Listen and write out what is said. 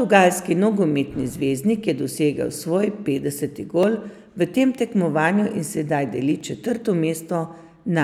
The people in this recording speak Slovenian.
Portugalski nogometni zvezdnik je dosegel svoj petdeseti gol v tem tekmovanju in sedaj deli četrto mesto na